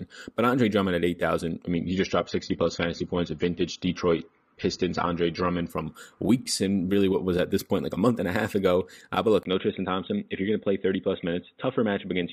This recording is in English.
But Andre Drummond at 8,000, I mean, he just dropped 60 plus fantasy points. Vintage Detroit Pistons Andre Drummond from weeks and really what was at this point like a month and a half ago. Uh, but look, no Tristan Thompson. If you're going to play 30 plus minutes, tougher matchup against